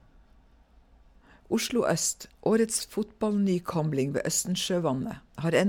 Oslo Øst - årets fotballnykomling ved Østensjøvannet - har